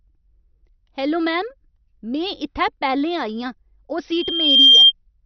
Hello ma'am, में इत्थै पैह्लें आई आं। ओह् सीट मेरी ऐ।